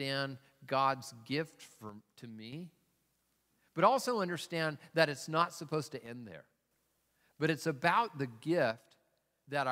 God's gift for, to me, but also understand that it's not supposed to end there. But it's about the gift that